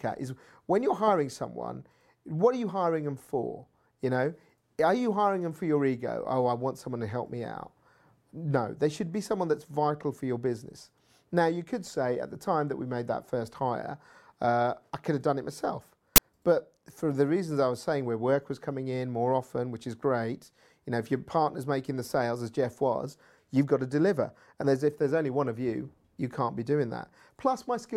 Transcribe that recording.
at is when you're hiring someone, what are you hiring them for? You know, are you hiring them for your ego? Oh, I want someone to help me out. No, they should be someone that's vital for your business. Now, you could say at the time that we made that first hire, uh, I could have done it myself. But for the reasons I was saying, where work was coming in more often, which is great, you know, if your partner's making the sales, as Jeff was, you've got to deliver. And there's, if there's only one of you, you can't be doing that. Plus, my skill